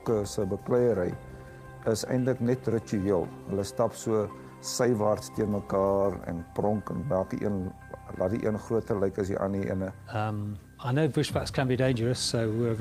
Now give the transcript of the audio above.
se bekleiery is eintlik net ritueel. Hulle stap so sywaarts teen mekaar en pronk en maak die een laat die een groter lyk as die ander ene. Um I know bushbucks can be dangerous, so we were